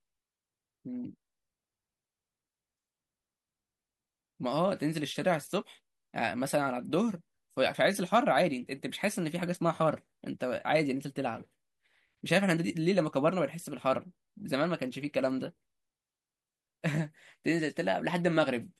مم. ما اه تنزل الشارع الصبح آه، مثلا على الظهر ف- في عز الحر عادي انت أنت مش حاسس ان في حاجة اسمها حر انت عادي نزل تلعب مش عارف احنا دي- ليه لما كبرنا بنحس بالحر زمان ما كانش فيه الكلام ده تنزل تلعب لحد المغرب